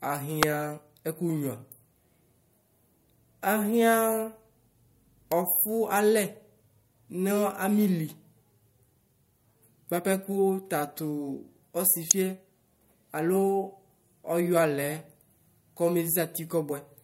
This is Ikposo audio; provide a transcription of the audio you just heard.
axɩa ɛkʋnyʋa axɩa ɔfɩ alɛ nʋ amɩlɩ bʋapɛ kʋ tatʋ ɔsɩfɩɛ alo ɔyɔ alɛ kɔle ʒatɩ kɔbʋɛ